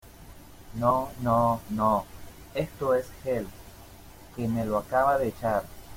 no, no , no... esto es gel , que me lo acaba de echar .